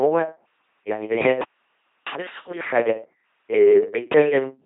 هو يعني بني آدم نفس كل حاجة آه، بيتكلم